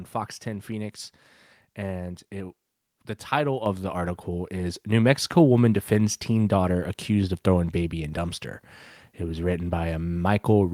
Fox 10 Phoenix, and it the title of the article is New Mexico Woman Defends Teen Daughter Accused of Throwing Baby in Dumpster. It was written by um, Michael